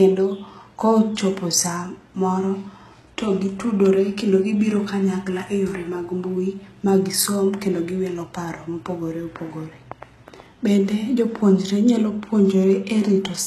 kendo kochopo saa moro to gitudore kendo gibiro kanyakla eyore mag mbui magisom kendo giwilo paro mopogore opogore. Bende jopuonjre nyalo puonjore erito